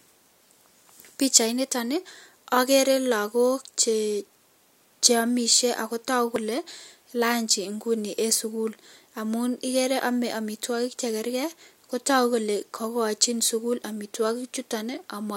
pichainitonii okerelokok chee cheomishe ako tokukolee lanchi ingunii eensukul anunikere omee omitwokik chekerkee kotokukolee kokochin sukul omitwokik chutonii